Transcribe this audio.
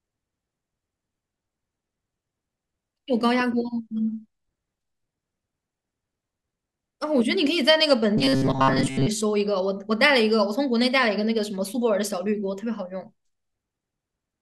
有高压锅吗？啊，我觉得你可以在那个本地的什么华人群里搜一个。我我带了一个，我从国内带了一个那个什么苏泊尔的小绿锅，特别好用。